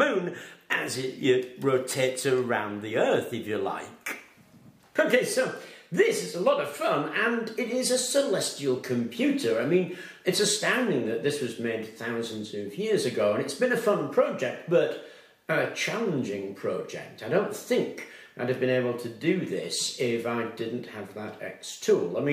moon as it, it rotates around the Earth, if you like. Okay, so this is a lot of fun, and it is a celestial computer. I mean, it's astounding that this was made thousands of years ago, and it's been a fun project, but a challenging project. I don't think I'd have been able to do this if I didn't have that Xtool. I